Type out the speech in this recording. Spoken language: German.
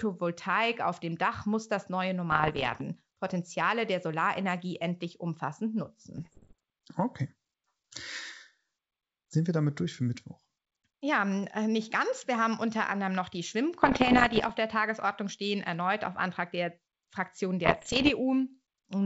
Photovoltaik auf dem Dach muss das neue Normal werden. Potenziale der Solarenergie endlich umfassend nutzen. Okay. Sind wir damit durch für Mittwoch? Ja, äh, nicht ganz. Wir haben unter anderem noch die Schwimmcontainer, die auf der Tagesordnung stehen, erneut auf Antrag der Fraktion der CDU. Und